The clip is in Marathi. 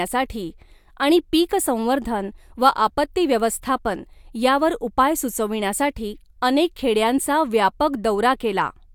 घेण्यासाठी आणि पीक संवर्धन व आपत्ती व्यवस्थापन यावर उपाय सुचविण्यासाठी अनेक खेड्यांचा व्यापक दौरा केला.